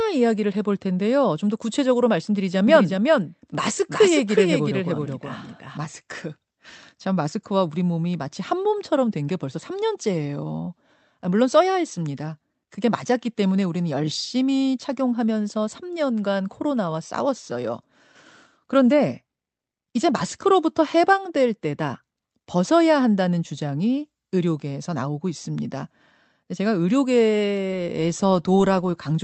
이야기를 해볼 텐데요. 좀 더 구체적으로 말씀드리자면 마스크 얘기를 해보려고 합니다. 마스크. 참 마스크와 우리 몸이 마치 한 몸처럼 된 게 벌써 3년째예요. 아, 물론 써야 했습니다. 그게 맞았기 때문에 우리는 열심히 착용하면서 3년간 코로나와 싸웠어요. 그런데 이제 마스크로부터 해방될 때다. 벗어야 한다는 주장이 의료계에서 나오고 있습니다. 제가 의료계에서도라고 강조하는